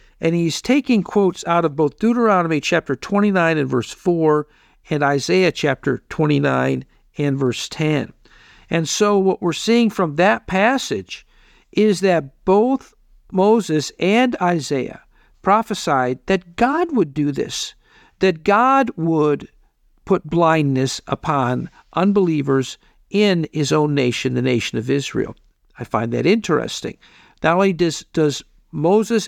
And he's taking quotes out of both Deuteronomy chapter 29 and verse 4 and Isaiah chapter 29 and verse 10. And so, what we're seeing from that passage is that both Moses and Isaiah prophesied that God would do this, that God would put blindness upon unbelievers in his own nation, the nation of Israel. I find that interesting. Not only does, does Moses